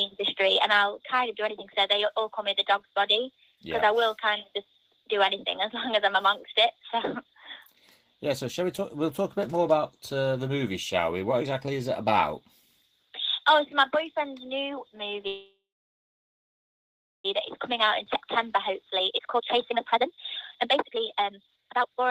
industry, and I'll kind of do anything. So they all call me the dog's body because yeah. I will kind of just do anything as long as I'm amongst it. So. Yeah, so shall we talk? We'll talk a bit more about uh, the movie, shall we? What exactly is it about? Oh, it's my boyfriend's new movie that is coming out in September, hopefully. It's called Chasing the Present. And basically, um, about four